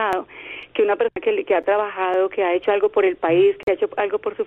que una persona que, ha trabajado, que ha hecho algo por el país, que ha hecho algo por su